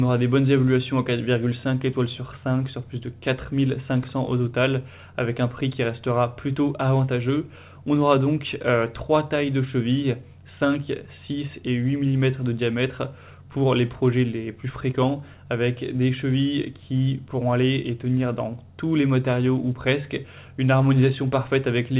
aura des bonnes évaluations à 4,5 étoiles sur 5 sur plus de 4500 au total avec un prix qui restera plutôt avantageux. On aura donc euh, trois 3 tailles de cheville, 5, 6 et 8 mm de diamètre pour les projets les plus fréquents avec des chevilles qui pourront aller et tenir dans tous les matériaux ou presque, une harmonisation parfaite avec les